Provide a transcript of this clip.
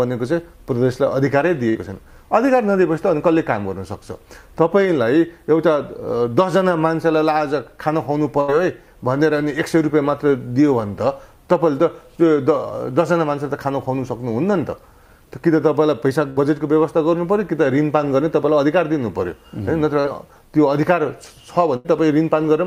भनेको चाहिँ प्रदेशलाई अधिकारै दिएको छैन अधिकार नदिएपछि त अनि कसले काम गर्न सक्छ तपाईँलाई एउटा दसजना मान्छेलाई आज खाना खुवाउनु पऱ्यो है भनेर अनि एक सय रुपियाँ मात्र दियो भने त तपाईँले त त्यो दसजना मान्छे त खाना खुवाउनु सक्नुहुन्न नि त कि त तपाईँलाई पैसा बजेटको व्यवस्था गर्नु पऱ्यो कि त ऋणपान गर्ने तपाईँलाई अधिकार दिनु पऱ्यो होइन नत्र भने त्यो अधिकार छ भने तपाईँ ऋणपान गरेर